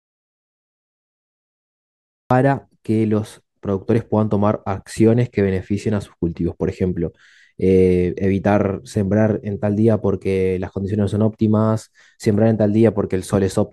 para que los productores puedan tomar acciones que beneficien a sus cultivos. Por ejemplo, eh, evitar sembrar en tal día porque las condiciones no son óptimas, sembrar en tal día porque el sol es